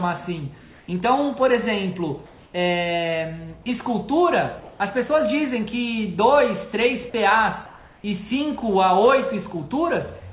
chamar assim. Então, por exemplo, é, escultura, as pessoas dizem que dois, três PAs e cinco a oito esculturas,